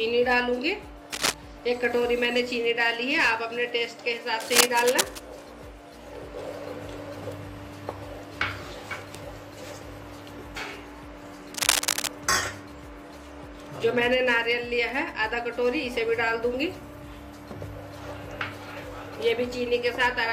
चीनी डालूंगी एक कटोरी मैंने चीनी डाली है आप अपने टेस्ट के हिसाब से ही डालना जो मैंने नारियल लिया है आधा कटोरी इसे भी डाल दूंगी ये भी चीनी के साथ